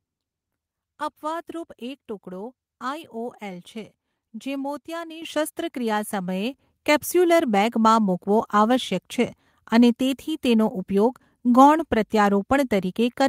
અપવાદરૂપ એક ટુકડો આઈઓએલ છે, જે મોતિયાની શસ્ત્રક્રિયા સમયે કેપ્સ્યુલર બેગમાં મૂકવો આવશ્યક છે અને તેથી તેનો ઉપયોગ ગૌણ પ્રત્યારોપણ તરીકે